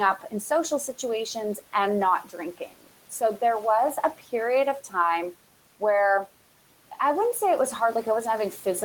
up in social situations and not drinking. So there was a period of time where I wouldn't say it was hard, like I wasn't having physical